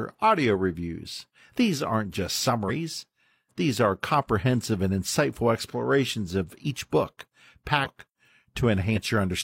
audio reviews. These aren't just summaries, these are comprehensive and insightful explorations of each book, packed book to enhance your